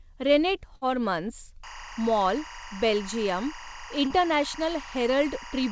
rennet Hormanns, Mol, Belgium, International Herald Tribhuvan